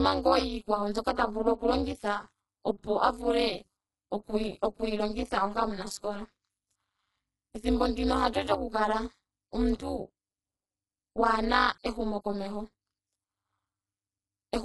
ngaa iikwawo mbyoka ta vulu oku longitha opo a vule okuyi okuyi longitha onga omunaskola. Ethimbo ndino halyo lyoku kala omuntu keehena ehumokomeho.